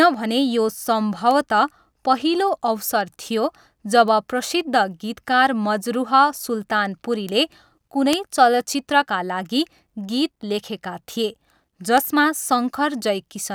किनभने यो सम्भवतः पहिलो अवसर थियो जब प्रसिद्ध गीतकार मजरुह सुल्तानपुरीले कुनै चलचित्रका लागि गीत लेखेका थिए जसमा शङ्कर जयकिसनले